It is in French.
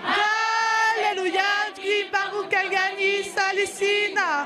Alléluia, qui barouk al-gani salicina.